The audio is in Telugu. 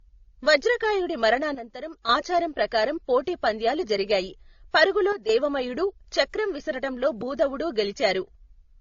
వజ్రకాయుడి మరణానంతరం ఆచారం ప్రకారం పోటీపంద్యాలు జరిగాయి. పరుగులో దేవమయుడూ, చక్రం విసరటంలో భూధవుడూ గెలిచారు.